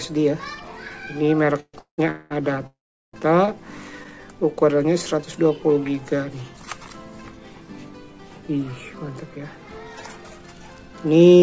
SSD ya ini mereknya Adata ukurannya 120 GB nih ih mantap ya ini